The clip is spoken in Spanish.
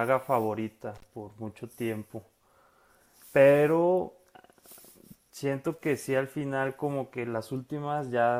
favorita por mucho tiempo. Pero siento que sí al final como que las últimas ya